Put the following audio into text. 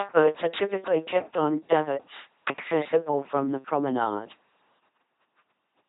Lifeboats are typically kept on davits accessible from the promenade.